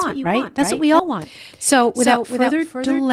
what you want, right? That's what we all So, without further